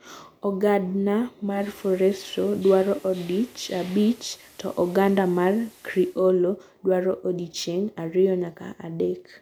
Ogadna mar Forestro dwaro odichng abich to oganda mar Criollo dwaro odicheng ariyo nyaka adaek.